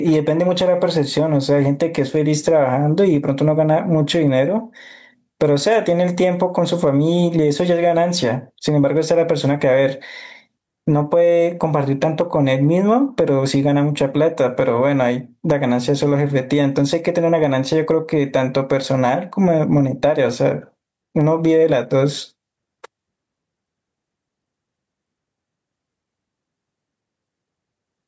y depende mucho de la percepción, o sea, hay gente que es feliz trabajando y de pronto no gana mucho dinero, pero o sea, tiene el tiempo con su familia, eso ya es ganancia, sin embargo, esa es la persona que, a ver, no puede compartir tanto con él mismo, pero sí gana mucha plata. Pero bueno, ahí la ganancia solo es efectiva. Entonces hay que tener una ganancia, yo creo que tanto personal como monetaria. O sea, uno vive las dos.